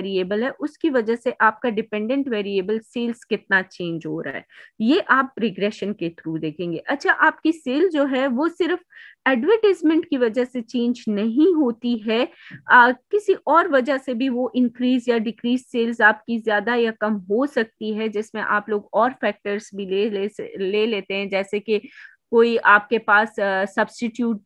variable है उसकी वजह से आपका डिपेंडेंट वेरिएबल सेल्स कितना चेंज हो रहा है ये आप रिग्रेशन के थ्रू देखेंगे अच्छा आपकी सेल जो है वो सिर्फ एडवर्टीजमेंट की वजह से चेंज नहीं होती है आ, किसी और वजह से भी वो इंक्रीज या डिक्रीज सेल्स आपकी ज्यादा या कम हो सकती है जिसमें आप लोग और फैक्टर्स भी ले ले, ले लेते हैं जैसे कि कोई आपके पास सब्सटीट्यूट